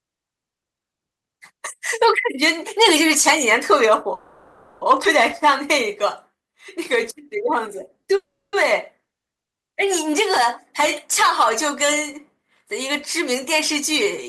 我感觉那个就是前几年特别火，我感有点像那个那个剧的样子。对。哎，你你这个还恰好就跟一个知名电视剧